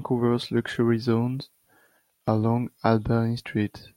Vancouver's Luxury Zone along Alberni Street.